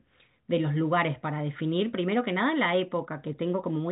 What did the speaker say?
de los lugares para definir, primero que nada la época, que tengo como muy